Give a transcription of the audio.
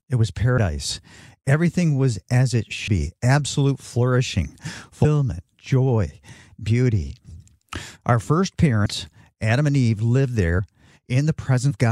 it was paradise. Everything was as it should be absolute flourishing, fulfillment, joy, beauty. Our first parents, Adam and Eve, lived there in the presence of